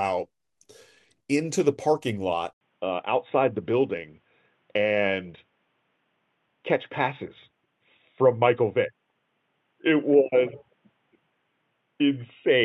out into the parking lot uh outside the building and catch passes from michael vick It was insane.